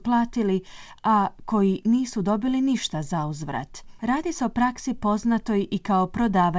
platili, a koji nisu dobili ništa za uzvrat. Radi se o praksi poznatoj i kao prodavanje